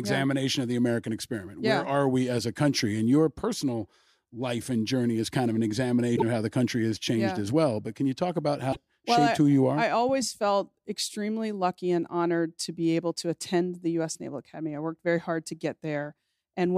examination yeah. of the American experiment. Yeah. Where are we as a country? And your personal life and journey is kind of an examination of how the country has changed yeah. as well. But can you talk about how well, shaped I, who you are? I always felt extremely lucky and honored to be able to attend the U.S. Naval Academy. I worked very hard to get there. And